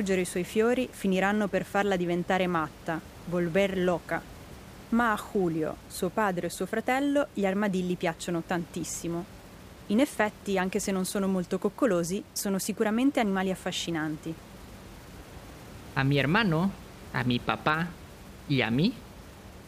i suoi fiori, finiranno per farla diventare matta, volver loca. Ma a Julio, suo padre e suo fratello, gli armadilli piacciono tantissimo. In effetti, anche se non sono molto coccolosi, sono sicuramente animali affascinanti. A mio hermano, a mio papà e a me